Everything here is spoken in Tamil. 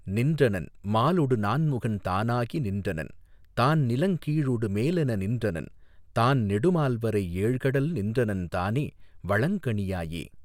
நின்றனன் மாலொடு நான்முகன் தானாகி நின்றனன் தான்நிலங் கீழொடு மேலென நின்றனன் தான்நெடு மால்வரை ஏழ்கடல் நின்றனன் தானே வளங்கனி யாயே.